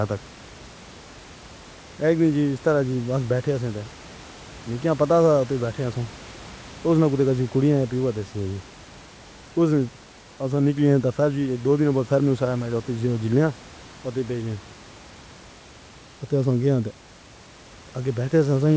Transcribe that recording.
کو۔ اِک دین سے اِس طرح سے بس بیٹھے، اسیں تے نِکل جاتے ہیں۔ بیٹھے سو اُس وقت کُچھ کُڑیاں ہے پیو ویسی ہی کُچھ نِکلی تو پھر اِک دو دین بعد پھر سے مُجھ سے مِلا۔ اُتری جِلیوں اور بیجی کو لے کے سنجا تھا۔ آگے بیٹھے ہیں سائیں